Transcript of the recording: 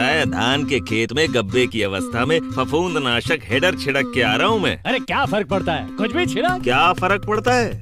है धान के खेत में गब्बे की अवस्था में फफूंद नाशक हेडर छिड़क के आ रहा हूँ मैं अरे क्या फर्क पड़ता है कुछ भी छिड़क क्या फर्क पड़ता है